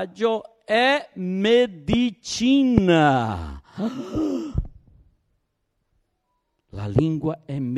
è é medicina. La lingua è é